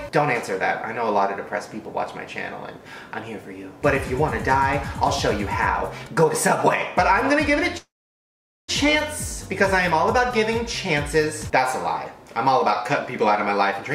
Don't answer that. I know a lot of depressed people watch my channel and I'm here for you. But if you wanna die, I'll show you how. Go to Subway. But I'm gonna give it a chance because I am all about giving chances is, that's a lie. I'm all about cutting people out of my life and